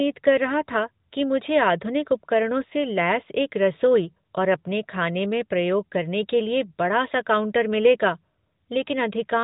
कर रहा था कि मुझे आधुनिक उपकरणों से लैस एक रसोई और अपने खाने में प्रयोग करने के लिए बड़ा सा काउंटर मिलेगा, लेकिन अधिकांश